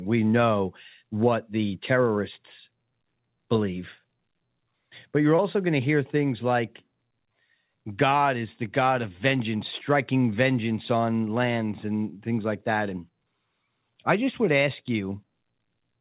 We know what the terrorists believe. But you're also going to hear things like God is the God of vengeance, striking vengeance on lands and things like that. And I just would ask you